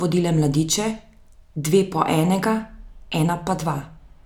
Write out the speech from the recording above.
vodile mladiče, dve po enega, ena pa dva.